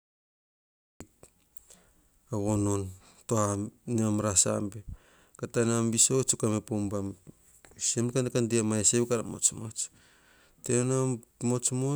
big vonon to abei nemam ras abe. Taim nemam veso, ka tsoe keme po huba. Iso nem kaop ma eseve kara motsmots. Taim ne mam motsmots.